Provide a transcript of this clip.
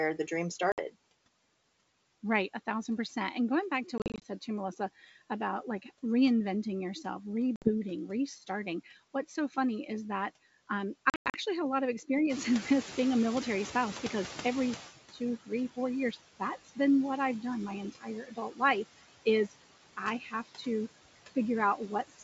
the dream started. Right, a thousand percent. And going back to what you said to Melissa, about like reinventing yourself, rebooting, restarting. What's so funny is that um, I actually had a lot of experience in this being a military spouse because every two, three, four years, that's been what I've done my entire adult life is I have to figure out what